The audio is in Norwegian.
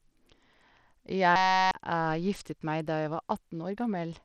Jeg giftet meg da jeg var atten år gammel.